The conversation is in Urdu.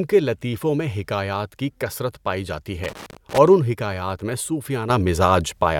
کے لطیفوں میں حکایات کی کثرت پائی جاتی ہے اور ان حکایات میں صوفیانہ مزاج پایا